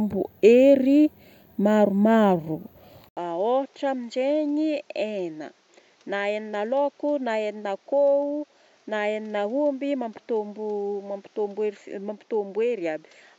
hery, maromaro. Ohatra amin'izegny hena. Na henana laoko na henan'akoho, na henan'aomby mampitombo, mampitombo hery fia- mampitombo hery aby.